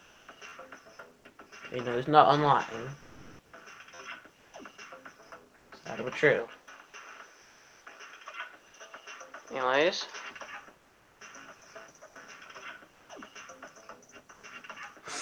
You know, it's not online. It's not true. Anyways.